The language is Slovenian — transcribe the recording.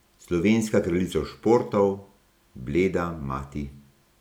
Slovenska kraljica športov, bleda mati.